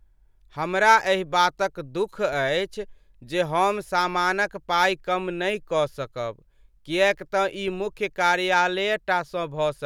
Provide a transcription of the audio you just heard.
हमरा एहि बातक दुख अछि जे हम सामानक पाइ कम नहि कऽ सकब किएक तँ ई मुख्य कार्यालयेटा सँ भऽ